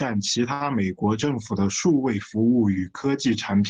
善其他美国政府的数位服务与科技产